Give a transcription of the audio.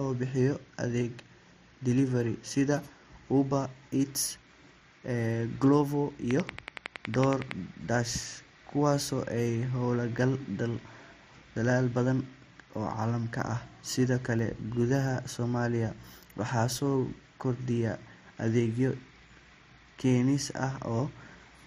oo bixiya adeegga delivery sida Uber Eats, Glovo, iyo DoorDash kuwaasoo ka howlgala dalal badan oo caalamka ah. Sidoo kale, gudaha Soomaaliya, waxaa soo kordhaya adeegyo keenis ah oo